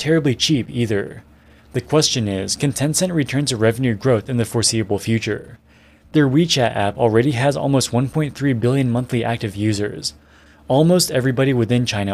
terribly cheap either. The question is, can Tencent return to revenue growth in the foreseeable future? Their WeChat app already has almost 1.3 billion monthly active users. Almost everybody within China